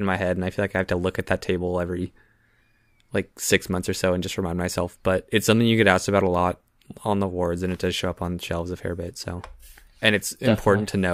in my head. And I feel like I have to look at that table every like six months or so and just remind myself. But it's something you get asked about a lot on the wards, and it does show up on shelves a fair bit. So, and it's Definitely. important to